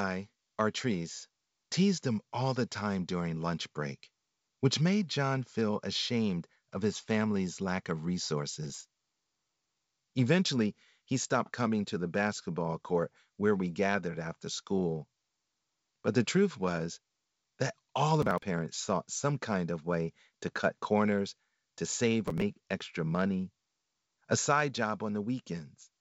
guy, Artrice, teased him all the time during lunch break, which made John feel ashamed of his family's lack of resources. Eventually, he stopped coming to the basketball court where we gathered after school. But the truth was that all of our parents sought some kind of way to cut corners, to save or make extra money, a side job on the weekends